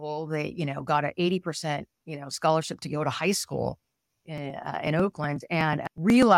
school. They, you know, got an eighty percent, you know, scholarship to go to high school in, eh, uh, in Oakland, and realized